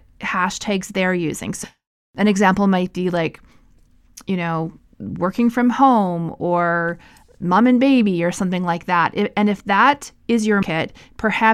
hashtags they're using. So an example might be like, you know, working from home or mom and baby or something like that. And if that is your market, perhaps